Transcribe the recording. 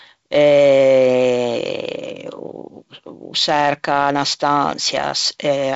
e o çerca unna stançia e